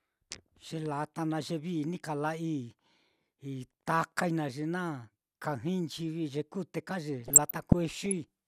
Ye latá naá ye vii ni kala'ai takai naá ye na kajai nchivi ye na kute ka ye latá kuexi